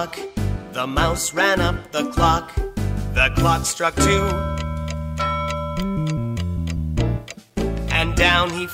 the mouse ran up the clock. The clock struck two. down he